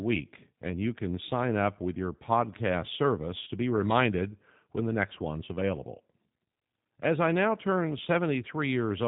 week, and you can sign up with your podcast service to be reminded when the next one's available. As I now turn 73 years